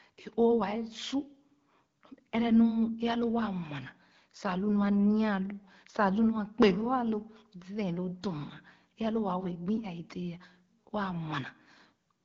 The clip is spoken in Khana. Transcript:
e oo wa wɛɛ su ɛrɛ nu e a lo waa mue naa sa a lu nua nya a lo sa a lu nu a kpe-loo a lo dèdèn. Lo dum e a le waa bee gbu a e dɛɛ waa mue na